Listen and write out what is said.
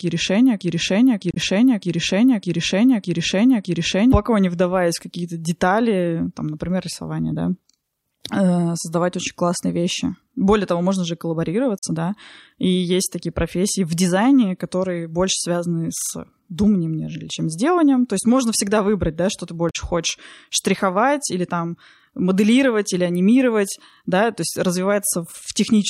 глубоко не вдаваясь в какие-то детали, там, например, рисование, да. Э, создавать очень классные вещи. Более того, можно же коллаборироваться, да. И есть такие профессии в дизайне, которые больше связаны с думанием, нежели чем с деланием. То есть можно всегда выбрать, да, что ты больше хочешь штриховать или там моделировать или анимировать, да, то есть развивается в техническую